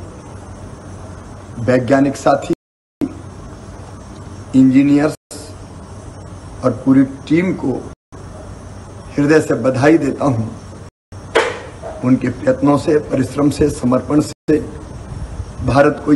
वैज्ञानिक साथी इंजीनियर्स और पूरी टीम को हृदय से बधाई देता हूँ उनके प्रयत्नों से परिश्रम से समर्पण से भारत को